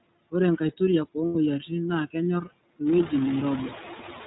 ore nkaituriak omoyiaritin naa kenyor ewoi nairobi